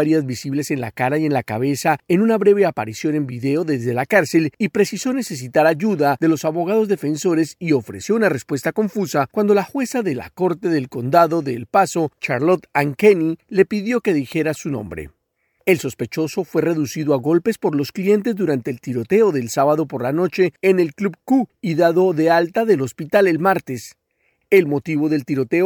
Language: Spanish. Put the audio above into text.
heridas visibles en la cara y en la cabeza en una breve aparición en video desde la cárcel y precisó necesitar ayuda de los abogados defensores y ofreció una respuesta confusa cuando la jueza de la Corte del Condado de El Paso, Charlotte Ankeny, le pidió que dijera su nombre. El sospechoso fue reducido a golpes por los clientes durante el tiroteo del sábado por la noche en el Club Q y dado de alta del hospital el martes. El motivo del tiroteo